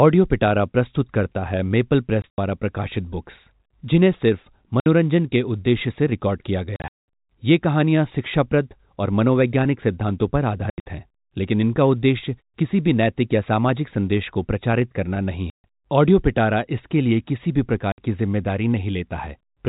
audio पिटारा प्रस्तुत करता है मेपल प्रेस द्वारा प्रकाशित बुक्स जिन्हें सिर्फ मनोरंजन के उद्देश्य से रिकॉर्ड किया गया है ये कहानियां शिक्षाप्रद और मनोवैज्ञानिक सिद्धांतों पर आधारित हैं लेकिन इनका उद्देश्य किसी भी नैतिक या सामाजिक संदेश को प्रचारित करना नहीं ऑडियो पिटारा इसके लिए किसी भी प्रकार की जिम्मेदारी नहीं लेता है